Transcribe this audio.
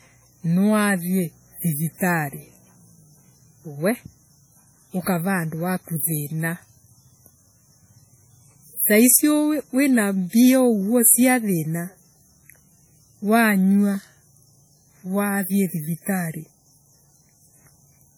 niwathie vivitari. wee ukava andu aku thiina. Thaicio wina mbia icio cia thiina wanyua wathie vivitari.